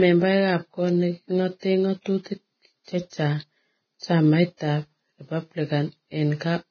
membaek ak kot neki ng'aten ng'atutik chechang chamait ab Republican en